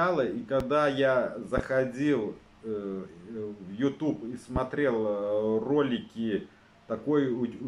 И когда я заходил э, в YouTube и смотрел э, ролики такой